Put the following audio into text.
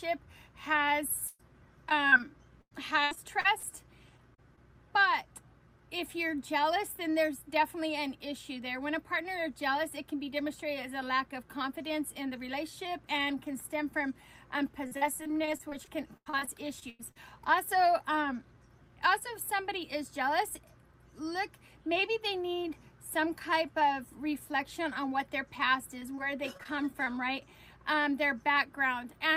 has um, has trust, but if you're jealous, then there's definitely an issue there. When a partner is jealous, it can be demonstrated as a lack of confidence in the relationship and can stem from um, possessiveness, which can cause issues. Also, um, also if somebody is jealous, look, maybe they need some type of reflection on what their past is, where they come from, right? Um, their background. And